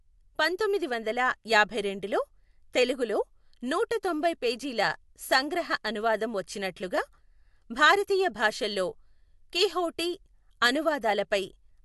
పంతొమ్మిది వందల యాభైరెండులో తెలుగులో నూటతొంభై పేజీల సంగ్రహ అనువాదం వచ్చినట్లుగా భారతీయ భాషల్లో కీహొవ్టి అనువాదాలపై